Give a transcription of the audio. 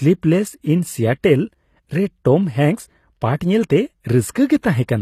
sleepless in Seattle" ᱼᱨᱮ Tom Hanks ᱯᱟᱴᱷ ᱧᱮᱞᱛᱮ ᱨᱟᱹᱥᱠᱟᱹ ᱜᱮ ᱛᱟᱦᱮᱸ ᱠᱟᱱᱟ